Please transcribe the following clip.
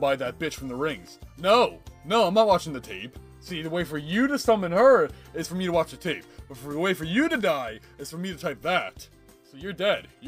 by that bitch from the rings. No! No, I'm not watching the tape. See, the way for you to summon her is for me to watch the tape. But for the way for you to die is for me to type that. So you're dead. You're